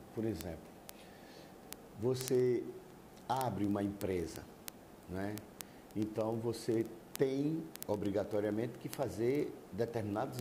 por exemplo, você abre uma empresa, né? então você tem obrigatoriamente que fazer determinados